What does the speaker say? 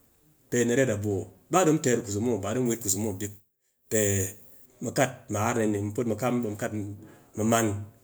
pee ni ret a buu, ba ɗimu ter kuzum muw, ba ɗi mu wit kuzum muw pee mu kat mar ni mu put mu kam ɓe mu man